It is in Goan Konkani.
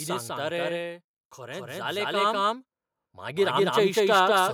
कितें सांगता रे! खरेंच जालें काम? मागीर आमच्या इश्टाक